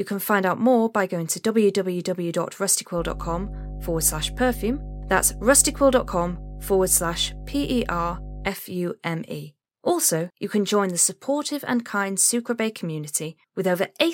can find out more by going to www.rustyquill.com forward slash perfume. That's rustyquill.com forward slash P E R F U M E. Also, you can join the supportive and kind Sucreabeille community with over